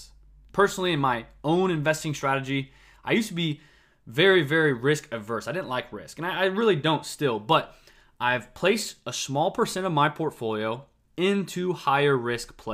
Personally, in my own investing strategy, I used to be very, very risk averse. I didn't like risk, and I, I really don't still, but I've placed a small percent of my portfolio into higher risk